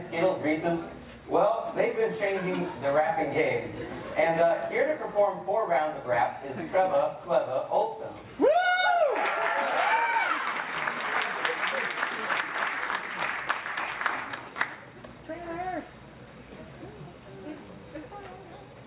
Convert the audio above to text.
Skittles, Reese's, well, they've been changing the rapping game. And uh, here to perform four rounds of rap is Trevor Clever Olson. Woo!